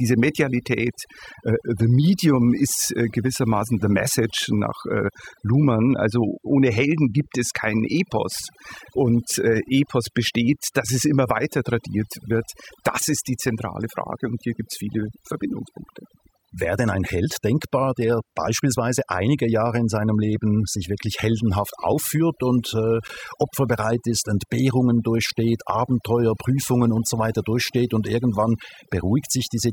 diese Medialität, äh, the medium ist äh, gewissermaßen the message nach äh, Luhmann. Also ohne Helden gibt es keinen Epos. Und äh, Epos besteht, dass es immer weiter tradiert wird. Das ist die zentrale Frage und hier gibt es viele Verbindungspunkte. Wäre denn ein Held denkbar, der beispielsweise einige Jahre in seinem Leben sich wirklich heldenhaft aufführt und äh, opferbereit ist, Entbehrungen durchsteht, Abenteuer, Prüfungen und so weiter durchsteht und irgendwann beruhigt sich die